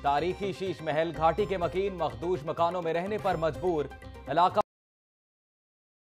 तारीखी शीश महल घाटी के मकीन मखदूश मकानों में रहने पर मजबूर इलाका